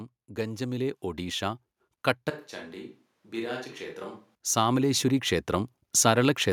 ഗഞ്ചമിലെ ഒഡീഷ, കട്ടക്ക് ചണ്ഡി, ബിരാജ ക്ഷേത്രം, സാമലേശ്വരി ക്ഷേത്രം, സരള